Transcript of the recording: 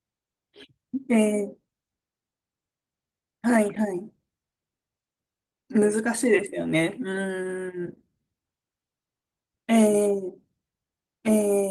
ええはい、はい。難しいですよね。うん、えええ